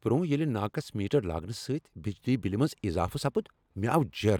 برونہہ ییٚلہ ناقص میٹر لاگنہ سۭتۍ بجلی بِلہ منز اضافہٕ سپُد ، مےٚ آو جیرٕ۔